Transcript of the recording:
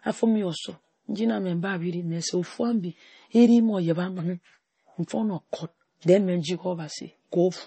afuk ye oson nji na me mba biri mese ofu-ambi eriem oyeba-mbinghe, mfon okot de-e mme njigi Obasi ka ofu